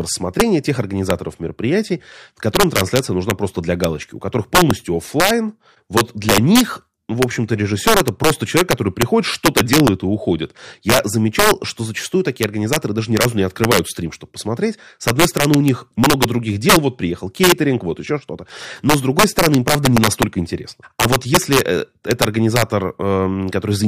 рассмотрения тех организаторов мероприятий, которым трансляция нужна просто для галочки, у которых полностью офлайн. Вот для них в общем-то, режиссер это просто человек, который приходит, что-то делает и уходит. Я замечал, что зачастую такие организаторы даже ни разу не открывают стрим, чтобы посмотреть. С одной стороны, у них много других дел, вот приехал кейтеринг, вот еще что-то. Но с другой стороны, им правда не настолько интересно. А вот если э, это организатор, эм, который